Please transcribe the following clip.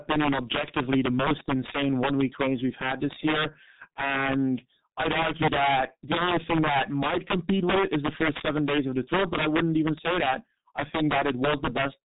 opinion, objectively the most insane one week race we've had this year, and. I'd argue that the only thing that might compete with it is the first seven days of the tour, but I wouldn't even say that. I think that it was the best